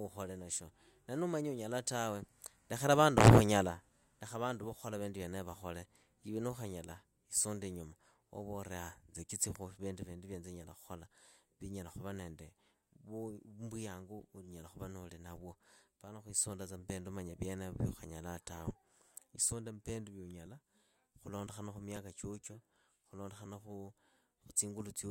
ukhole nashyo. Na nuumanyi unyala tawe. lekhela vandu va khunyala lekhela vandu va khunyala. iwe nuukhanyala isundeinyuma uvavoree aah nzekitsikhu vindu vindi viinze nyalakhola. vinyala khuva nende mmbuyangu unyala khuva nuuli navyo. apana khuisundatsa mmbindu manya vyenevo vyukhanyala tawe, isunde mmbindu vyuunyala, khulondokhana khu myaka chyochyo, khulondokhana khu tsingulu